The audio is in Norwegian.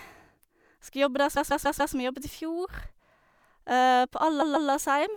Skal jobbe der som jeg jobbet i fjor, på aldersheim.